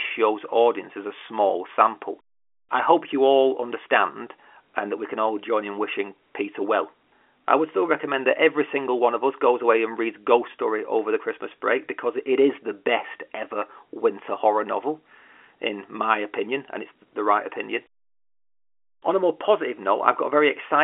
show's audience as a small sample. I hope you all understand and that we can all join in wishing Peter well. I would still recommend that every single one of us goes away and reads Ghost Story over the Christmas break because it is the best ever winter horror novel, in my opinion, and it's the right opinion. On a more positive note, I've got a very